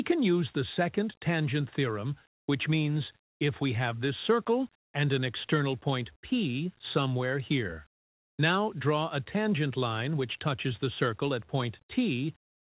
can use the secant tangent theorem, which means if we have this circle and an external point P somewhere here. Now draw a tangent line which touches the circle at point T,